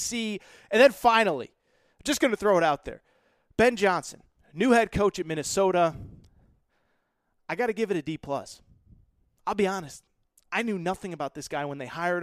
C. And then finally, just going to throw it out there. Ben Johnson, new head coach at Minnesota. I got to give it a D plus. I'll be honest. I knew nothing about this guy when they hired